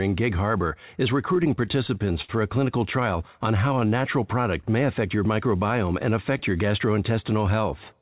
in Gig Harbor is recruiting participants for a clinical trial on how a natural product may affect your microbiome and affect your gastrointestinal health.